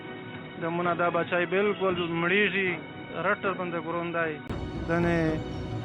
د مونږه دا بچای بالکل مړیږي رټر باندې ګروندای دنه